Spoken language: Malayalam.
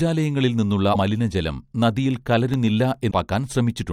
ശൗചാലയങ്ങളിൽ നിന്നുള്ള മലിന ജലം നദിയിൽ കലരുന്നില്ല എന്നുറപ്പാക്കാൻ ശ്രമിച്ചിട്ടുണ്ട്